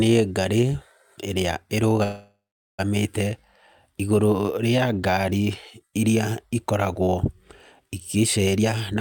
nĩ ngarĩ ĩrĩa ĩrũgamĩte igũrũ rĩa ngari irĩa ikoragwo igĩceria na